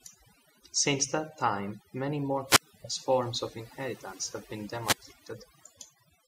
Since that time many more complex forms of inheritance have been demonstrated.